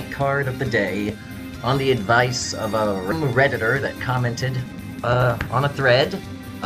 card of the day, on the advice of a random Redditor that commented uh, on a thread,